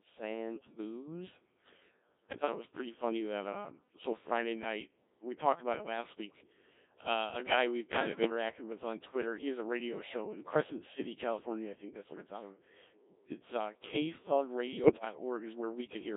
Sans booze. I thought it was pretty funny that, uh, so Friday night, we talked about it last week. Uh, a guy we've kind of interacted with on Twitter, he has a radio show in Crescent City, California. I think that's what it's out of. It's uh, kfugradio.org is where we can hear